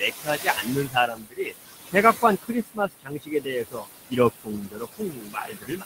내켜하지 않는 사람들이 백악관 크리스마스 장식에 대해서 이러쿵저러쿵 말들을 많이